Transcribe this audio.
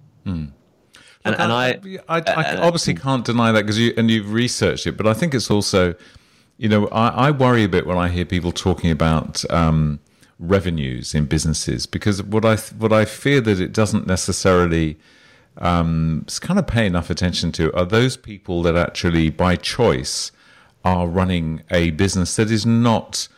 Mm. and, and, I, I, I, I uh, obviously uh, can't deny that because you and you've researched it, but I think it's also, you know, I, worry a bit when I hear people talking about um, revenues in businesses because what I what I fear that it doesn't necessarily um, kind of pay enough attention to are those people that actually by choice are running a business that is not